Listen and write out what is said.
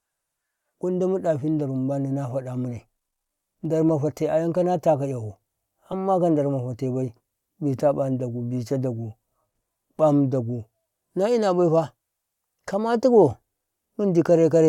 ɗa-gon damu ɗafi ndaru man dina fadamune ndarma fate a yon kanafa ka yawo amma ka ndarma fate bai bita ɓamdagu bita dagu ɓamdagu na ina bai fa kamatika mundi kare kare